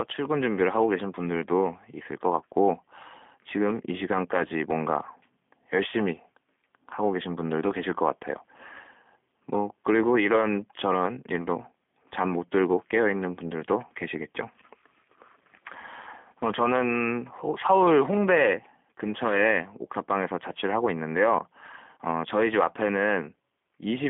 출근 준비를 하고 계신 분들도 있을 것 같고 지금 이 시간까지 뭔가 열심히 하고 계신 분들도 계실 것 같아요. 뭐 그리고 이런 저런 일로 잠 못 들고 깨어 있는 분들도 계시겠죠. 어, 저는 호, 서울 홍대 근처에 옥탑방에서 자취를 하고 있는데요. 어, 저희 집 앞에는